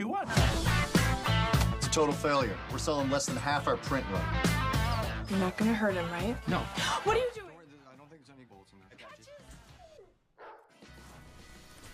one. It's a total failure. We're selling less than half our print run. You're not gonna hurt him, right? No. What are you doing? Don't worry, I don't think there's any bolts in there. It catches!